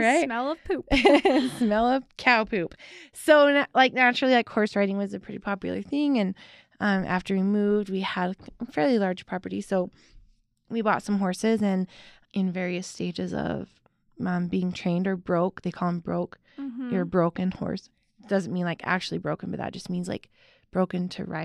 right smell of poop smell of cow poop so na- like naturally like horse riding was a pretty popular thing and um, after we moved we had a fairly large property so we bought some horses and in various stages of um, being trained or broke, they call them broke. Mm-hmm. You're a broken horse. Doesn't mean like actually broken, but that just means like broken to ride